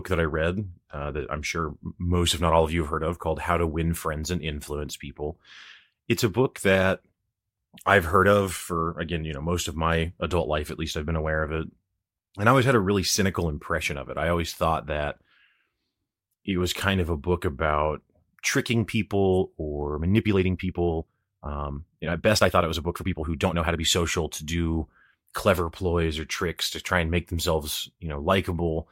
that I read uh, that I'm sure most, if not all of you, have heard of called How to Win Friends and Influence People. It's a book that I've heard of for, again, you know, most of my adult life, at least I've been aware of it. And I always had a really cynical impression of it. I always thought that it was kind of a book about tricking people or manipulating people. Um, you know, at best, I thought it was a book for people who don't know how to be social to do clever ploys or tricks to try and make themselves, you know, likable.